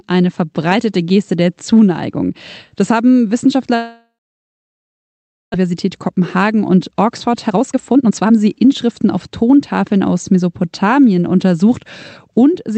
eine verbreitete Geste der Zuneigung. Das haben Wissenschaftlerinnen Universität Kopenhagen und Oxford herausgefunden. Und zwar haben sie Inschriften auf Tontafeln aus Mesopotamien untersucht. Und sie